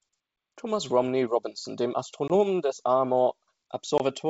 Thomas Romney Robinson, dem Astronomen des Armagh Observatorium